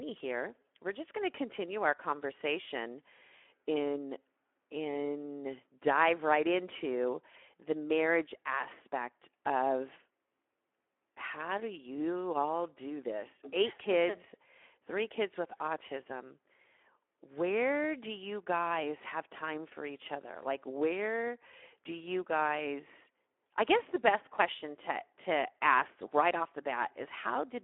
here. We're just going to continue our conversation in in dive right into the marriage aspect of how do you all do this? Eight kids, three kids with autism where do you guys have time for each other? Like, where do you guys? I guess the best question to, to ask right off the bat is how did